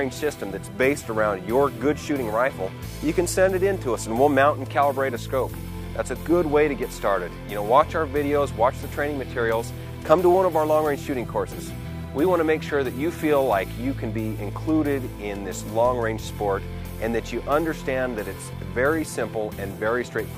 system that's based around your good shooting rifle, you can send it in to us and we'll mount and calibrate a scope. That's a good way to get started. You know, watch our videos, watch the training materials, come to one of our long-range shooting courses. We want to make sure that you feel like you can be included in this long-range sport and that you understand that it's very simple and very straightforward